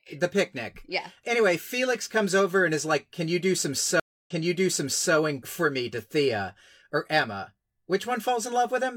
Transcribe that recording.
The picnic. Yeah. Anyway, Felix comes over and is like, Can you do some sewing for me to Thea or Emma? Which one falls in love with him?